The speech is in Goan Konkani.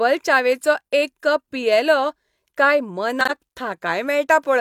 च्यावेचो एक कप पियेलों काय मनाक थाकाय मेळटा पळय.